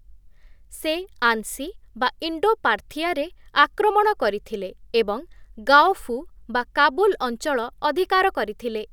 ସେ ଆନ୍ସି ରେ (ଇଣ୍ଡୋ-ପାର୍ଥୀଆ) ଆକ୍ରମଣ କରିଥିଲେ ଏବଂ ଗାଓଫୁ (କାବୁଲ) ଅଞ୍ଚଳ ଅଧିକାର କରିଥିଲେ